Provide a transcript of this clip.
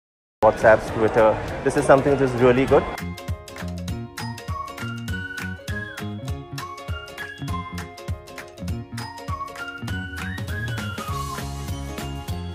SMSs, WhatsApps, Twitter. This is something that is really good.